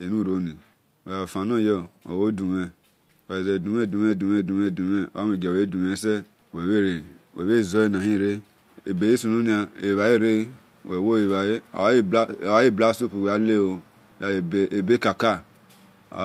enuroni wel gha fanor yor wel wo-dumhen wel ghai ze du-mhen-dumhen-dumhen omhen gio bhe dumhen se wel bhe zole na hire ebeghisununia ebhale re wil wo lebhale oghai black soup waleooo ebekaka